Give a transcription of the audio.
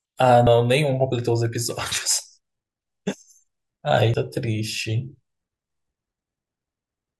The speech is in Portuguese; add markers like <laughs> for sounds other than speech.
Ah, não, nenhum completou os episódios. <laughs> Ai, tá triste.